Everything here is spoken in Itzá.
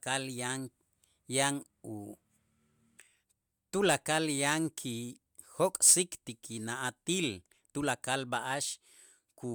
yan yan u tulakal yan kijok'sik ti kina'atil tulakal b'a'ax